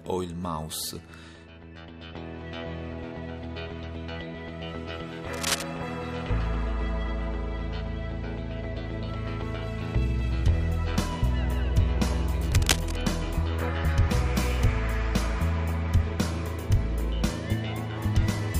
o il mouse.